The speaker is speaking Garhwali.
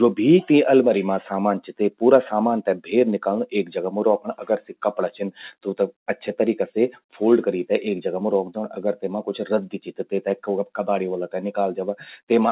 ज्वो भी तीं अलमरि मां सामान चि ते पूरा सामान ते भेर निकल्लं, एक जगा मूं रौखण। अगर सी कपड़ा छिन, तूंते अच्छा तरिका से फोल्ड करी ते एक जगा मूं रौख द्योण। अगर तेमा कुछ रद्दी चि त तेते कबाड़ी वला ते निकाल द्यवा। तेमा